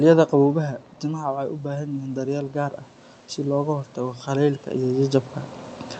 Xilliyada qaboobaha, timaha waxay u baahan yihiin daryeel gaar ah si looga hortago qallaylka iyo jajabka,